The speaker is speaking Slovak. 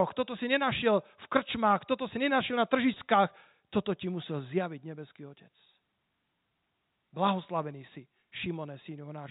toto si nenašiel v krčmách, toto si nenašiel na tržiskách, toto ti musel zjaviť nebeský Otec. Blahoslavený si, Šimone, synu Jonášov,